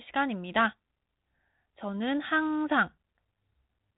시간입니다. 저는 항상